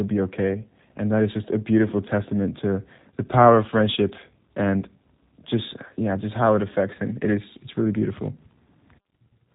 be okay. And that is just a beautiful testament to the power of friendship and just, yeah, just how it affects him. It is, it's really beautiful.